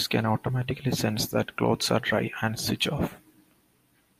can automatically sense that clothes are dry and switch off.